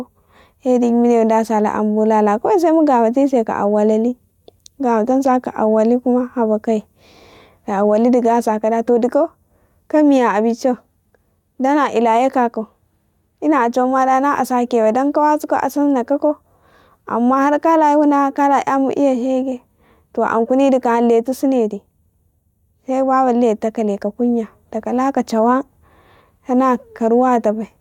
he digimune da sala ''yamu kawe se mu gamatise ka anka awwalali mu gama tansaka ka awwalikhma haba kai da awwali digisaka da to dkau kamiya abican dana ila yeka kau ina a chawanma dana asake bai dan kawasu ka asanna naku amman har kana wuna kala ''yamu eya shege to ankuni duka ''yan ankuni lentisune de he baballiya dta kaleka kunya ta kalaka chawa kana ka amu ta bai.